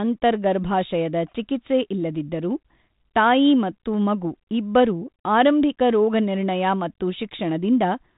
ಅಂತರ್ಗರ್ಭಾಶಯದ ಚಿಕಿತ್ಸೆ ಇಲ್ಲದಿದ್ದರೂ, ತಾಯಿ ಮತ್ತು ಮಗು ಇಬ್ಬರೂ ಆರಂಭಿಕ ರೋಗನಿರ್ಣಯ ಮತ್ತು ಶಿಕ್ಷಣದಿಂದ